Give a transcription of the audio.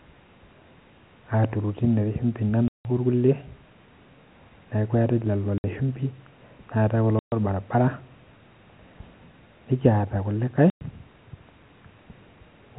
aturu tenewueji akeaku lele orbaribara nikiata irkulikaeloshi